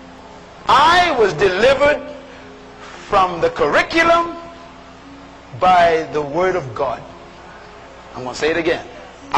I was delivered from the curriculum by the word of God. I'm going to say it again.